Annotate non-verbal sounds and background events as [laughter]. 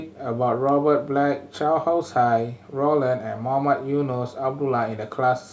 about Robert Black Chow [unintelligible] Roland and Mohamed Eunos Abdullah in the class